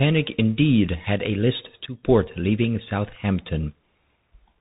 indeed had a list to port leaving Southampton.